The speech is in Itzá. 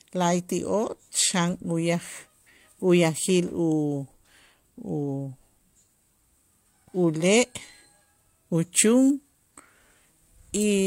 la'ayti'oo' xan uyaj uyajil u- u- ule', uchun y